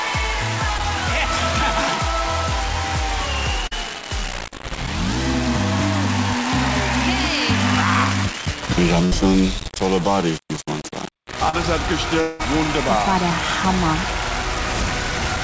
Wir haben schon tolle Body, muss man sagen. Alles hat gestimmt, wunderbar. Das war der Hammer.